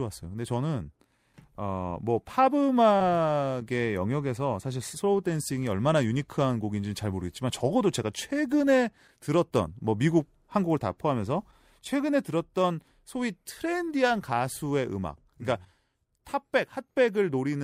좋았어요. 근데 저는 어, 뭐, 팝 음악의 영역에서 사실 스로우 댄싱이 얼마나 유니크한 곡인지는 잘 모르겠지만 적어도 제가 최근에 들었던, 뭐, 미국, 한국을 다 포함해서 최근에 들었던 소위 트렌디한 가수의 음악. 그러니까 음. 탑백, 핫백을 노리는